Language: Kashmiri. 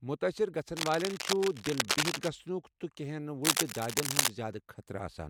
مُتٲثِر گَژھن والیٚن چھُ دِل بِہتھ گژھنُك تہٕ کینٛہن وٕلٹہٕ دادیٚن ہُنٛد زیادٕ خطرٕ آسان۔